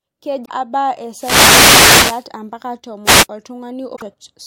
keja abaa esajati emiaet ampaka tomon oltungana